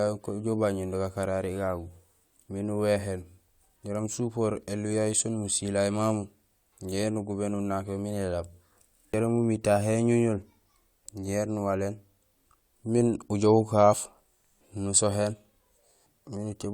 yayu ujoow ubañéén do gakarari gagu miin uwéhéén jaraam supoor éliw yayu siin musilay mamu ñé nugubéén nunak miin élab jaraam umi tahé éñuñul ñé nuwaléén miin ujoow ukaaf nusohéén miin utébul